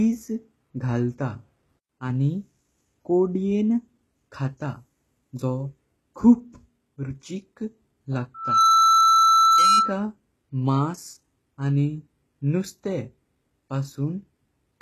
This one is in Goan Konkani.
चीज घालता आनी कोड्यें खातां जो खूप रुचिक लागता। तेंका मास आनी नुस्तेह पासून